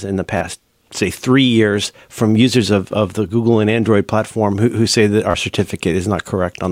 in the past, say three years, from users of, of the Google and Android platform who, who say that our certificate is not correct on